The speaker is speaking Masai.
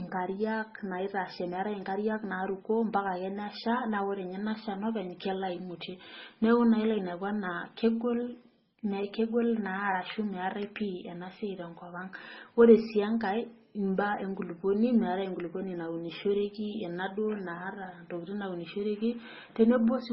nkariak naitashe ,nkariak nauno mpaka ake nesha naa ore ninye inashan openy kelo aimutie. neeku ilo naa ainepu aa kegol orashu meetae ena siai tenkopang ,ore sii enkae imbaa enkulupuoni meetae enkulupuoni naata ntokiting naunishoreki tenebo sii